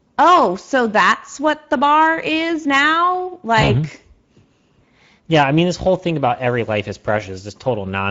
Oh, so that's what the bar is now? Like. Mm-hmm. Yeah, I mean, this whole thing about every life is precious is just total